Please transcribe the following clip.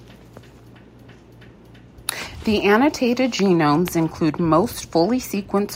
The annotated genomes include most fully sequenced